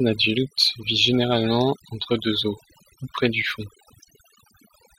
adulte vit généralement entre deux eaux ou près du fond.